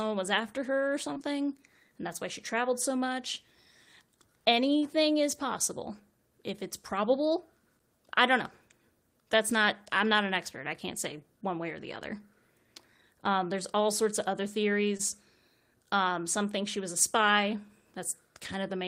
someone was after her or something, and that's why she traveled so much. Anything is possible. If it's probable, I don't know. That's not, I'm not an expert. I can't say one way or the other. Um, there's all sorts of other theories. Um, some think she was a spy. That's kind of the